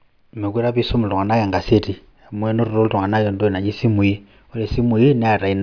meekure apa eisum iltung'anak enkaseti amu enotito iltung'anak entokitin' naaji isimui Neeta Ina